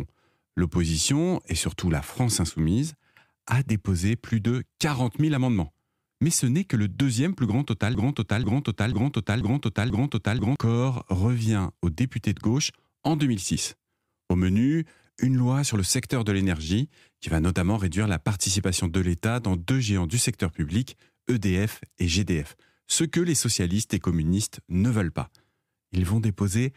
L'opposition, et surtout la France insoumise, a déposé plus de 40 000 amendements. Mais ce n'est que le deuxième plus grand total record revient aux députés de gauche en 2006. Au menu, une loi sur le secteur de l'énergie qui va notamment réduire la participation de l'État dans deux géants du secteur public, EDF et GDF, ce que les socialistes et communistes ne veulent pas. Ils vont déposer